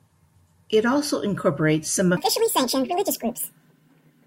It also incorporates some officially sanctioned religious groups.